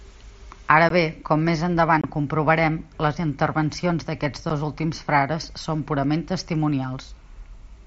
Ara bé, com més endavant comprovarem, les intervencions d'aquests dos últims frares són purament testimonials.